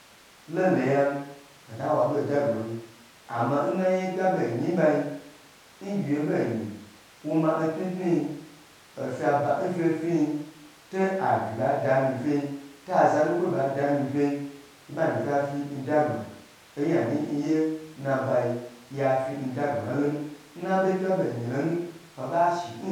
loloyam hota wo aɓo dagbman amma n na nyaye pya ɓei nyi n ɓani, n gyi wye ɓei nyi kuma n tnutnui ofya ɓa nfye fyi nyi to anyi ɓei dami n fyei to aza nu kwoi ɓa dami n fyei fyi ɓa myi fya fyi n dagbma onyanu n yiye n nabare ya fyi n dagbma n lonu n na ɓei pya bei nyilonu ho ɓa shi na